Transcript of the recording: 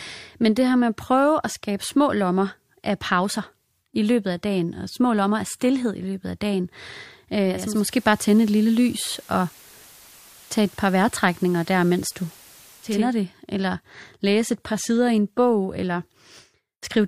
Men det her med at prøve at skabe små lommer af pauser i løbet af dagen, og små lommer af stillhed i løbet af dagen. Øh, altså måske bare tænde et lille lys og tage et par vejrtrækninger der, mens du tænder det, eller læse et par sider i en bog, eller skrive